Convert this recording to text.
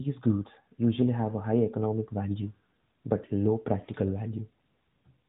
goods usually have a high economic value, but low practical value.